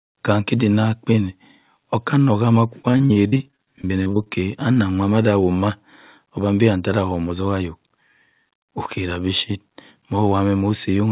kam kidi n aghe akpen nyeri mbene okeh ana nwa obambi ku ama-tara 'm mo-otak-ayok. okwera mu chip mma-osi-eyonha